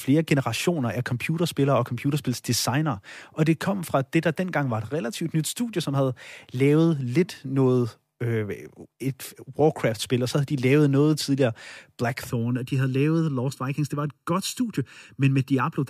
flere generationer af computerspillere og computerspilsdesignere. Og det kom fra det, der dengang var et relativt nyt studie, som havde lavet lidt noget øh, et Warcraft-spil, og så havde de lavet noget tidligere, Blackthorn, og de havde lavet Lost Vikings. Det var et godt studie, men med Diablo, der